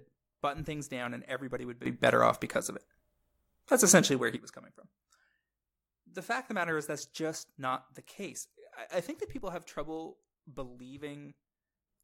button things down and everybody would be better off because of it. That's essentially where he was coming from. The fact of the matter is, that's just not the case. I think that people have trouble believing